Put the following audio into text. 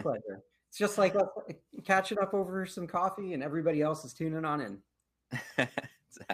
pleasure. it's just like catching up over some coffee, and everybody else is tuning on in.